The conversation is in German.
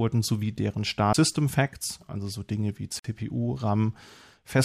wurden, sowie deren Stati System Facts, also so Dinge wie CPU, RAM,